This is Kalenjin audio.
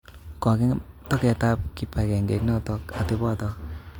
Kong'em toget ap kipakengeit notok atepotok